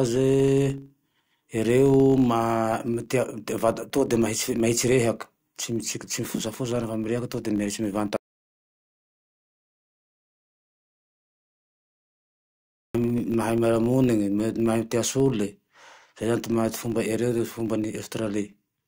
aze, ereo mah- mitea-devata, tonga de mahitsy rehake, tsy mifosafosa zane laha mireheake fa tonga de mirehaky mivantana, mahay miara monine, mahae teasole, zay zane ny mahay ty fomba ereo, fomban'ny Aostralia